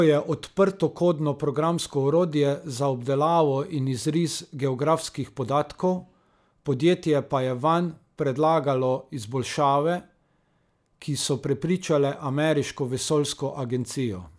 je odprtokodno programsko orodje za obdelavo in izris geografskih podatkov, podjetje pa je vanj predlagalo izboljšave, ki so prepričale ameriško vesoljsko agencijo.